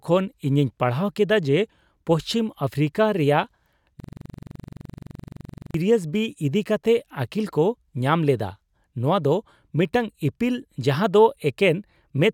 ᱡᱚᱠᱷᱚᱱ ᱤᱧᱤᱧ ᱯᱟᱲᱦᱟᱣ ᱠᱮᱫᱟ ᱡᱮ ᱯᱚᱥᱪᱷᱤᱢ ᱟᱯᱷᱨᱤᱠᱟ ᱨᱮᱭᱟᱜ ᱥᱤᱨᱤᱭᱟᱥ ᱵᱤ ᱤᱫᱤᱠᱟᱛᱮ ᱟᱹᱠᱤᱞᱠᱚ ᱧᱟᱢ ᱞᱮᱫᱟ, ᱱᱚᱶᱟᱫᱚ ᱢᱤᱫᱴᱟᱝ ᱤᱯᱤᱞ ᱡᱟᱦᱟᱸᱫᱚ ᱮᱠᱮᱱ ᱢᱮᱸᱫᱛᱮ